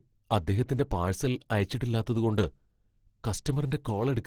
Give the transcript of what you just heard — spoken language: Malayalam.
അദ്ദേഹത്തിന്റെ പാഴ്സൽ അയച്ചിട്ടില്ലാത്തതുകൊണ്ട് കസ്റ്റമറിന്റെ കോൾ